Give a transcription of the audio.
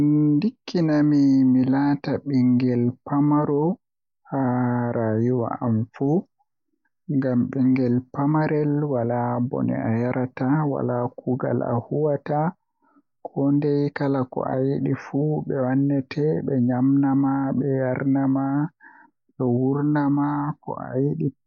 Ndikkinami mi laarta bingel pamaro haa rayuwa am fuu, ngam bingel pamarel wala bone ayarata wala kuugal ahuwata ko ndei kala ko ayidi fuu be wannete be nyamnama be yarnama be wurnama ko ayidi